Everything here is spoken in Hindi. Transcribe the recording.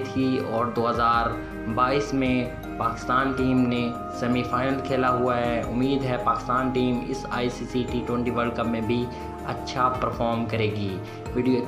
थी और 2022 में पाकिस्तान टीम ने सेमीफाइनल खेला हुआ है उम्मीद है पाकिस्तान टीम इस ICC T twenty world cup में भी अच्छा परफॉर्म करेगी वीडियो